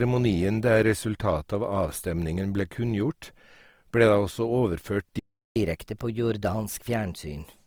Seremonien der resultatet av avstemningen ble kunngjort, ble da også overført direkte på jordansk fjernsyn.